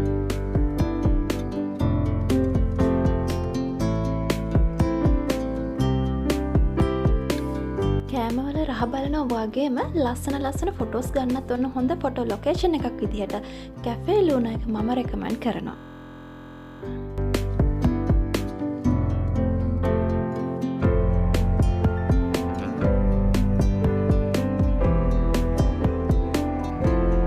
වගේම ලස්සන ලස්සන ෆොටෝස් ගන්නත් ඔන්න හොඳ ෆොටෝ ලොකේෂණ එකක් විදිහට කැෆේ ලූන එක මම රැකමන් කරනවා.